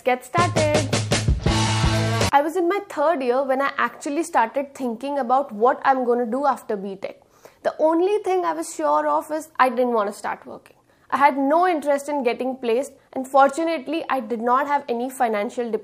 get started. I was in my third year when I actually started thinking about what I'm going to do after BTech. The only thing I was sure of is I didn't want to start working. I had no interest in getting placed, and fortunately, I did not have any financial